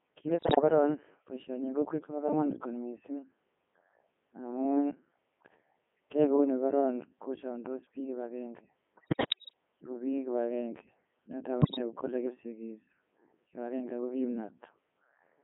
Kit netai koron, boisioni eng kokwet koba kamanut kot missing amun kiyoe kouni koron kochamdos biik kibagenge, egu biik kibagenge notok amune kole kipsigis kibagenge ko kimnot.